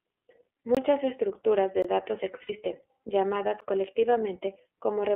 Muchas estructuras de datos existen, llamadas colectivamente como